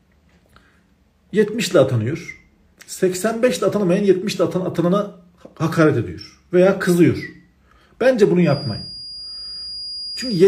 70 ile atanıyor. 85 ile atanamayan 70 ile atan, atanana hakaret ediyor. Veya kızıyor. Bence bunu yapmayın. Çünkü